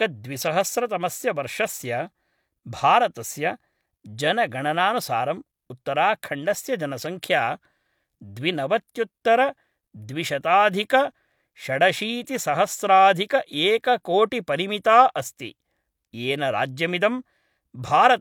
एकादशाधिकद्विसहस्रतमस्य वर्षस्य भारतस्य जनगणनानुसारम् उत्तराखण्डस्य जनङ्ख्या द्विनवत्युत्तरद्विशताधिकषडशीतिसहस्राधिकएककोटिपरिमिता अस्ति, येन राज्यमिदं भारतस्य